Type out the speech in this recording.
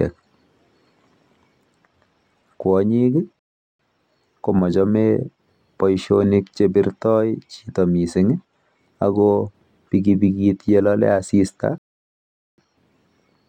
Kwonyik komochome boisionik chepirto chito mising ako pikipikit yelale mising asista